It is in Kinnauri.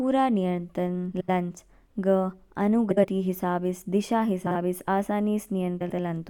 पूरा नियंत्रण लंच। ग आनु गति हिसाबेस, दिशा हिसाबेस आसानीस नियंत्रण लानतोक।